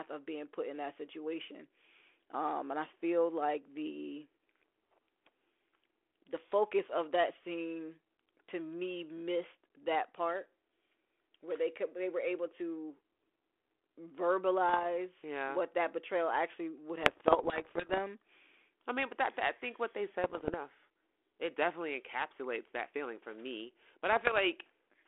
of being put in that situation um, and i feel like the the focus of that scene to me missed that part where they could they were able to verbalize yeah. what that betrayal actually would have felt like for them i mean but that, that i think what they said was enough it definitely encapsulates that feeling for me but i feel like